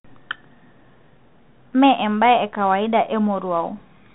me ebae ekawaida emoruo.